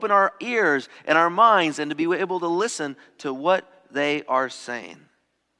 our ears and our minds, and to be able to listen to what they are saying.